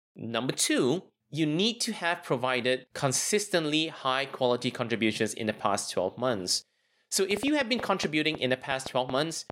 Number two, you need to have provided consistently high quality contributions in the past 12 months. So if you have been contributing in the past 12 months,